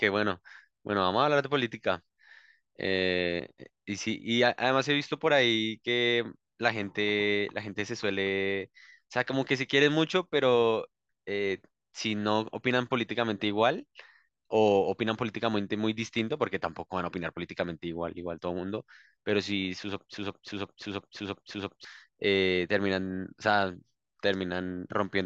que, bueno, bueno, vamos a hablar de política. Eh, y sí, y a- además he visto por ahí que la gente, la gente se suele, o sea, como que se quieren mucho, pero eh, si no opinan políticamente igual, o opinan políticamente muy distinto, porque tampoco van a opinar políticamente igual, igual todo el mundo, pero si sus, op- si eh, terminan, o sea, terminan rompiendo